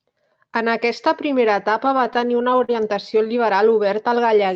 En aquesta primera etapa va tenir una orientació liberal oberta al